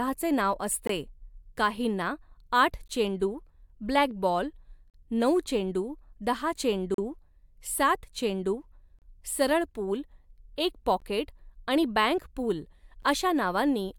नाव असते, काहींना आठ चेंडू, ब्लॅकबॉल, नऊ चेंडू, दहा चेंडू, सात चेंडू, सरळ पूल, एक पॉकेट आणि बँक पूल अशा नावांनी